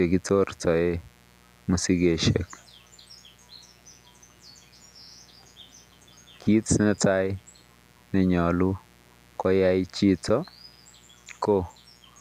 chekitortoen moshinishek, kit netai nenyolu koyai chito ko